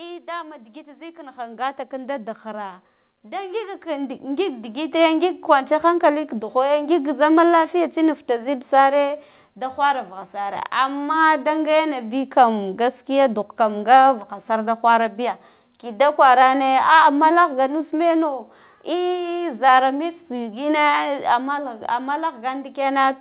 Ehh dama digid zikin gha an ngata kidda dikkhira da ngik ngik digite ngig kwance hankaliga ka dughwe ngig zaman lafiya tsin futa zidsare da whara vughas are amma ba ngayana bikam gaskia dugh kam nga vugha sar da whara biya kida kwarana a malahga nus meno ehh zara mtsa yigine a mallah a malahgan ndikena